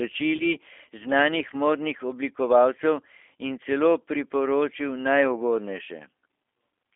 oblačili znanih modnih oblikovalcev in celo priporočil najugodnejše.